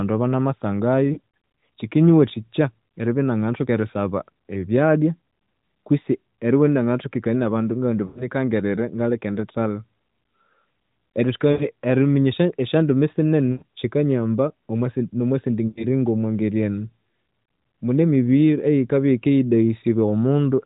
bandu abanamasangayu, kyikinyiwathika eribya inanginathoka erisaba ebyalya, kwisi eribya inanginathoka erikania nabandu ingabugha indi banyikangirire ngalikendithalha. Erikania eriminya esyandimi sinene kyikanyiyamba omwasindingeri ngomwangeri enu; mune emibiri eyikendibya iyikiyidayisibwa omundu